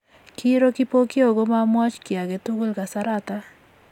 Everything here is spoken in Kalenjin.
Kiiro Kipokeo komomwoch kiy age tugul kasarata